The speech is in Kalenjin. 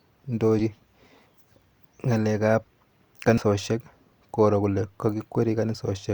kondochi ng'alek ap kanisoshek koro kole kokikweri kanisoshek